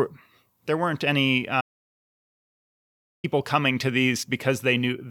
there weren't any um, people coming to these because they knew